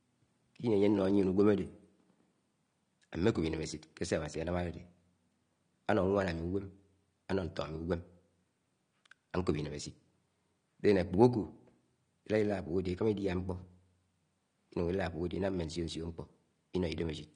ké íni, anye ano̱ho̱ yien ugweme ade ami mme kop ińeméchit ke ṣe Awńsi̱ ānám, áde̱de. Ano̱ nwan ami, ugwéme̱ ano n̄to āmi, ugweme ako̱p inemechit, n̄dien akpoh oko, iia llad ākpo̱ho̱ áde iḱaḿa idíá nkpo̱ in̄uṉ iiad akpo̱ho̱ áde inam nsio̱-nsio̱ nḱṕo̱ ino̱ ide̱m̱ āji̱d.